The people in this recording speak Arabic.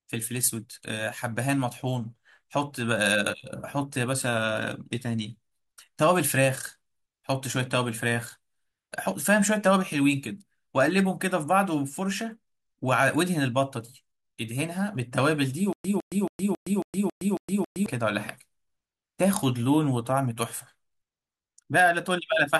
فلفل اسود آه، حبهان مطحون حط بقى حط يا باشا ايه تاني توابل فراخ حط شويه توابل فراخ أحط- فاهم شويه توابل حلوين كده واقلبهم كده في بعض وبفرشه وع- وادهن البطه دي ادهنها بالتوابل دي كده ولا حاجه تاخد لون وطعم تحفه بقى لا تقول لي بقى لا فحم